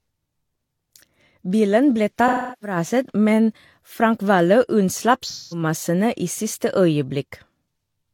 Bilen ble tatt raset, men Frank Valø unnslapp snømassene i siste øyeblikk.